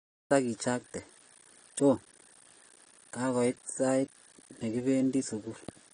akichapgei, Johnny! Kagoit sai nekibendi sugul